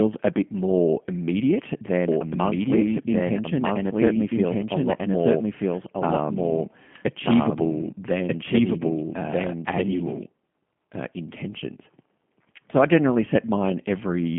a bit more immediate than a monthly intention, and it certainly feels a lot more um, achievable than setting uh, annual uh, intentions. So I generally set mine every